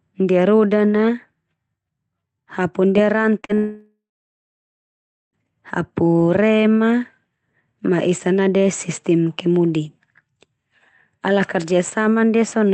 ndia roda na, hapu ndia rantai Hapu rem a, ma esa nade sistem kemudi. Ala karja sama ndia so